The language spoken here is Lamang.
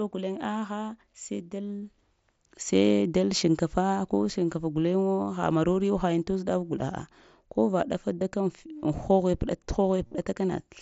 guley alia sai dal-saidal shinkafa ko shinkafa guleŋwo ha marori guleŋwo hayiŋ toz ɗaf gwuɗaah, ko va ɗafa daka aŋ fit aŋ hoghe pəɗa tə hoghe pəɗata kana